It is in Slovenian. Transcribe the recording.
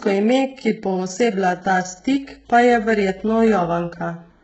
ime, ki pooseblja ta stik, pa je verjetno Jovanka.